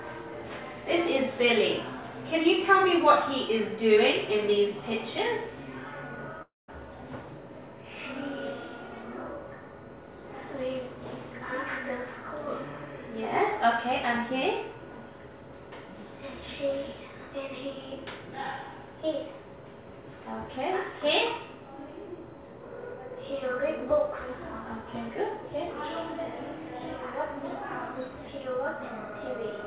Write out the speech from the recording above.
This is Billy. Can you tell me what he is doing in these pictures? Okay, and he? And she, and he uh, is. Okay, uh, he? He read books. Okay, good. Okay. He watch, he watch TV.